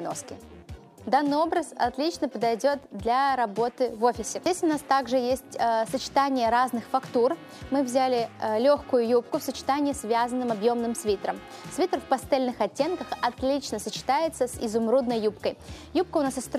носке. Данный образ отлично подойдет для работы в офисе. Здесь у нас также есть э, сочетание разных фактур. Мы взяли э, легкую юбку в сочетании с вязаным объемным свитером. Свитер в пастельных оттенках отлично сочетается с изумрудной юбкой. Юбка у нас из